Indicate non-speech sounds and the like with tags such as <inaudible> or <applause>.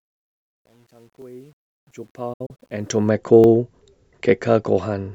Makchang Gui Jokbal and Tamago <unintelligible> Gohan